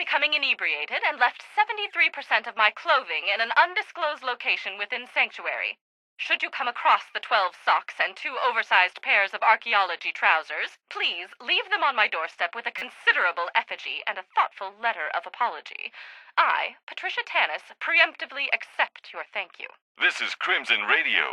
becoming inebriated and left 73% of my clothing in an undisclosed location within Sanctuary. Should you come across the 12 socks and two oversized pairs of archaeology trousers, please leave them on my doorstep with a considerable effigy and a thoughtful letter of apology. I, Patricia Tannis, preemptively accept your thank you. This is Crimson Radio,